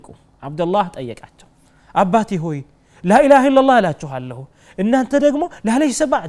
አብደላህ ጠየቃቸው አባቴ ሆይ ላኢላሃ ኢላላህ እላችኋለሁ እናንተ ደግሞ ላለይ ሰባዕት